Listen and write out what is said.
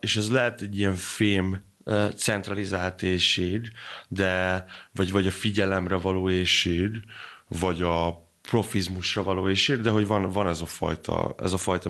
és ez lehet egy ilyen fém centralizált éjség, de, vagy, vagy a figyelemre való éjség, vagy a profizmusra való és de hogy van, van ez, a fajta, ez a fajta